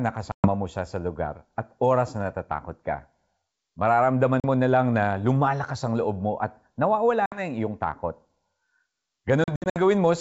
na kasama mo siya sa lugar at oras na natatakot ka. Mararamdaman mo na lang na lumalakas ang loob mo at nawawala na yung iyong takot. Ganon din ang gawin mo